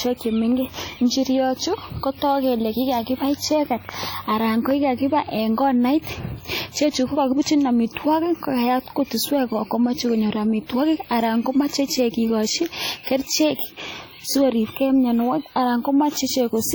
che mengech. Injirenichu kotogu kele kikabai icheket en konait. Ichechu ko kakibutyii amitwogiik ,amun kayaat kutuswek komache konyoor amitwogiik. Alan komoche iche kikochi kerichek sikoribgei en mianwogiik, komoche ichek kosich